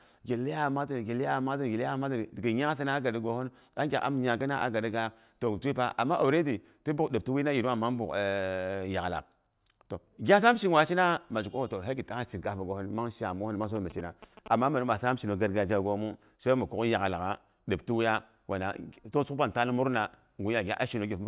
Ghi iyaya mato ghi iyaya matari, ghi nyangtana gari gohin agyak ami nyangina a garigaak. To tuyi pa, toh amma already ti pyok ɗoptiwu na mang buuk e yaklak. Toh, gya saam shi gwa shina? Mazheko o'o toh, he ghi takhin shinkapa gohin mang shaa mohin mang sauwohin mi shina. Amma mengwuna ma saam shi nung gargajiyagomu, sai mi kuk yaklagha, ɗiptiwuya wana. So sukpang ni taal murna ngwu ya gya'a shinun ghi pi